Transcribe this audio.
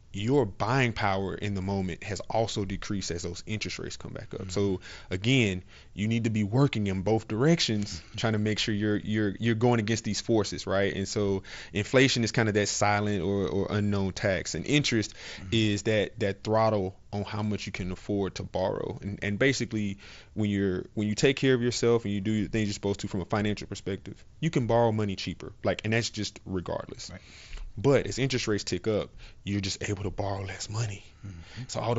your buying power in the moment has also decreased as those interest rates come back up. Mm-hmm. So again, you need to be working in both directions, trying to make sure you're you're you're going against these forces, right? And so inflation is kind of that silent or, or unknown tax, and interest mm-hmm. is that that throttle on how much you can afford to borrow. And and basically, when you're when you take care of yourself and you do the things you're supposed to from a financial perspective, you can borrow money cheaper. Like, and that's just regardless. Right. But as interest rates tick up, you're just able to borrow less money. Mm-hmm. So all